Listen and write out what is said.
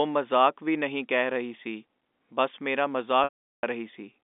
ਮਜ਼ਾਕ ਵੀ ਨਹੀਂ ਕਹਿ ਰਹੀ ਸੀ, ਬੱਸ ਮੇਰਾ ਮਜ਼ਾਕ ਰਹੀ ਸੀ।